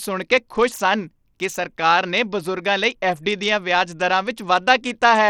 ਸੁਣ ਕੇ ਖੁਸ਼ ਸਨ ਕਿ ਸਰਕਾਰ ਨੇ ਬਜ਼ੁਰਗਾਂ ਲਈ ਐੱਫ.ਡੀ. ਦੀਆਂ ਵਿਆਜ ਦਰਾਂ ਵਿੱਚ ਵਾਧਾ ਕੀਤਾ ਹੈ